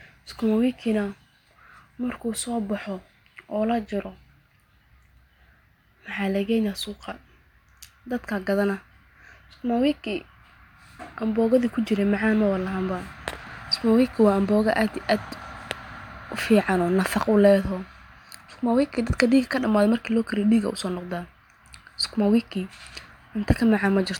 sukuma wiki, markuu soo baxo oo la Jaro, suuqa ayaa lageyna, dadka ayaa gadaana, cunto ka macaan majirto.